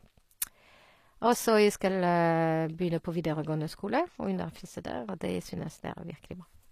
Og så jeg skal begynne på videregående skole og undervise der, og det synes jet er virkelig bra.